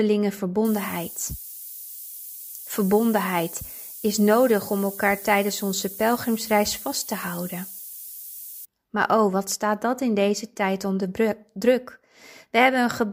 onderlinge verbondenheid. Verbondenheid is nodig om elkaar tijdens onze pelgrimsreis vast te houden. Maar oh, wat staat dat in deze tijd onder druk? We hebben een